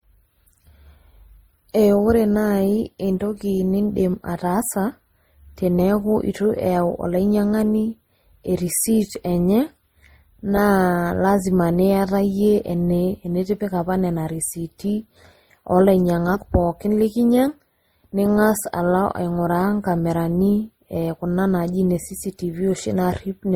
Ore nai entoki nidim ataasa, teneeku itu eyau olainyang'ani erisit enye, naa lazima niata yie initipika apa nena risiti olainyang'ak pookin likinyang', ning'as alo aing'uraa inkamerani eh kuna naji ine CCTv oshi narrip